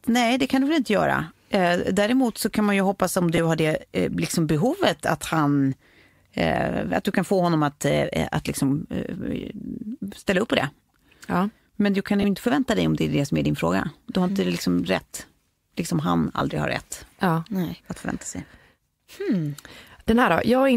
nej, det kan du väl inte göra. Eh, däremot så kan man ju hoppas om du har det eh, liksom behovet att han att du kan få honom att, att liksom, ställa upp på det. Ja. Men du kan ju inte förvänta dig om det är det som är din fråga. Du har inte mm. liksom rätt, liksom han aldrig har rätt ja. att förvänta sig. Hmm. Den här då. Jag är